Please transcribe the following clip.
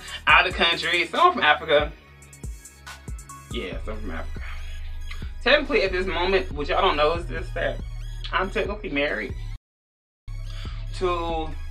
out of the country, someone from Africa. Yeah, someone from Africa. Technically, at this moment, what y'all don't know is this that I'm technically married to